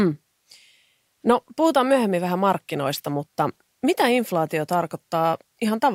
Mm. No puhutaan myöhemmin vähän markkinoista, mutta mitä inflaatio tarkoittaa ihan